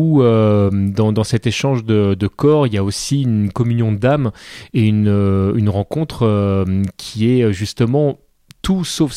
où euh, dans, cet échange de, corps, il y a aussi une communion d'âme et une, euh, rencontre qui est justement tout sauf